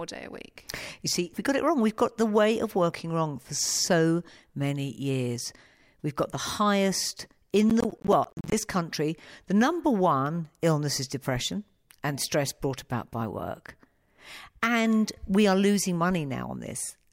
day a week. You see, we got it wrong. We've got the way of working wrong for so many years. We've got the highest in the well in this country. The number one illness is depression and stress brought about by work, and we are losing money now on this,